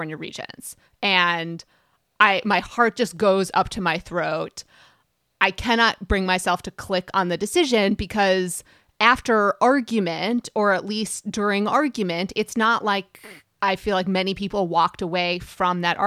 Regents. And I my heart just goes up to my throat. I cannot bring myself to click on the decision because after argument or at least during argument, it's not like I feel like many people walked away from that